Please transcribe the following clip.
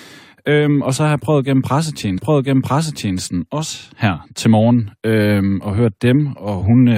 Øhm, og så har jeg prøvet gennem pressetjenesten, også her til morgen, øhm, og hørt dem, og hun,